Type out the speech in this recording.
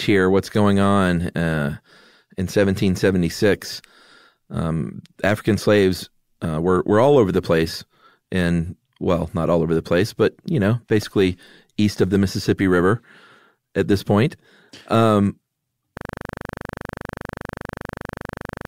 here. What's going on uh, in 1776? Um, African slaves uh, were were all over the place, and well, not all over the place, but you know, basically east of the Mississippi River at this point. Um, gonna,